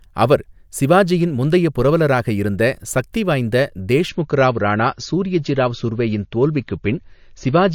அவர் சிவாஜியின் முந்தைய புரவலராக இருந்த சக்திவாய்ந்த தேஷ்முக் ராவ் ராணா சூர்யஜிராவ் சுர்வேயின் தோல்விக்குப் பின்